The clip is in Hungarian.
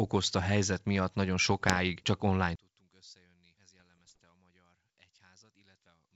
okozta helyzet miatt nagyon sokáig csak online tudtunk összejönni, ez jellemezte a magyar egyházat, illetve a